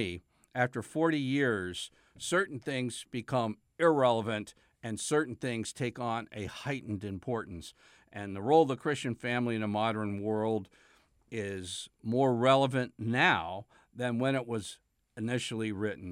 me, after 40 years, certain things become irrelevant and certain things take on a heightened importance. And the role of the Christian family in a modern world is more relevant now than when it was initially written